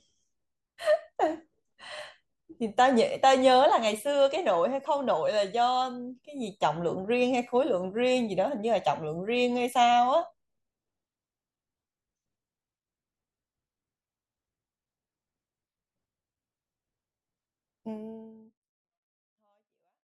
thì ta nhớ ta nhớ là ngày xưa cái nội hay khâu nội là do cái gì trọng lượng riêng hay khối lượng riêng gì đó hình như là trọng lượng riêng hay sao á Ừm, thôi chịu á